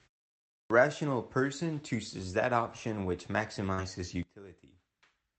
rational person chooses that option which maximizes utility.